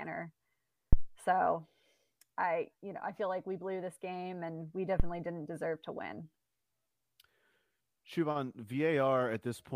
manner. So I, you know, I feel like we blew this game and we definitely didn't deserve to win. Shuban, VAR at this